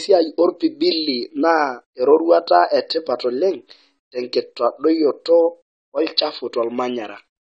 esiai orpibili na eroruata etipat oleng tenkitadoyioto olchafu tolmanyara.